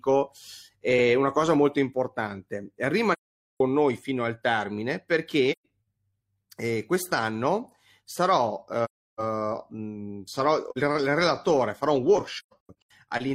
dico eh, una cosa molto importante. Rimanete con noi fino al termine perché eh, quest'anno sarò, eh, mm, sarò il relatore, farò un workshop